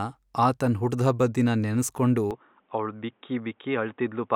ಆತನ್ ಹುಟ್ದ್ಹಬ್ಬದ್ ದಿನ ನೆನ್ಸ್ಕೊಂಡು ಅವ್ಳ್ ಬಿಕ್ಕಿ ಬಿಕ್ಕಿ ಅಳ್ತಿದ್ಳು